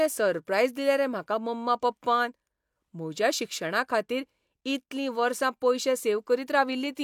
Surprise दिलें रे म्हाका मम्मा पप्पान. म्हज्या शिक्षणाखातीर इतलीं वर्सां पयशे सेव्ह करीत राविल्लीं